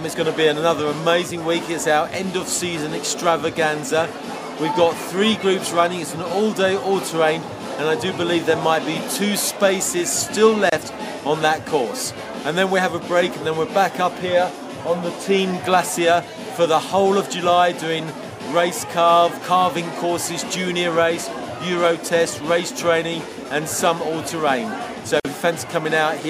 it's going to be another amazing week. It's our end of season extravaganza. We've got three groups running. It's an all-day, all-terrain, and I do believe there might be two spaces still left on that course. And then we have a break, and then we're back up here on the Tignes Glacier for the whole of July doing race carve, carving courses, junior race, Euro test, race training, and some all-terrain. So if you fancy coming out here